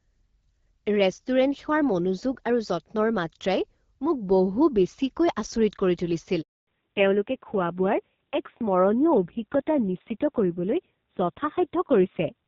Restaurant সেৱাৰ মনোযোগ আৰু যত্নৰ মাত্ৰাই মোক বহু বেছিকৈ আচৰিত কৰি তুলিছিল তেওঁলোকে খোৱা বোৱাৰ এক স্মৰণীয় অভিজ্ঞতা নিশ্চিত কৰিবলৈ যথাসাধ্য কৰিছে।